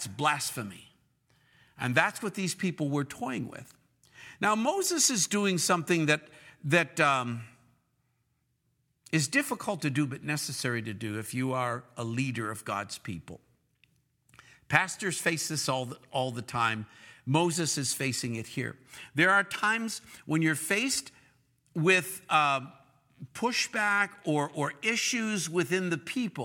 blasphemy. And that's what these people were toying with. Now, Moses is doing something that, that um, is difficult to do, but necessary to do if you are a leader of God's people. Pastors face this all the, all the time Moses is facing it here. There are times when you're faced with uh, pushback or, or issues within the people